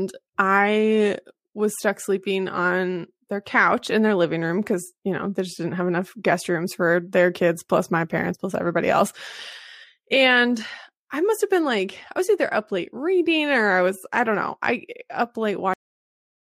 I was stuck sleeping on their couch in their living room because, you know, they just didn't have enough guest rooms for their kids, plus my parents, plus everybody else. And I must have been like, I was either up late reading or I was, I don't know, I up late watching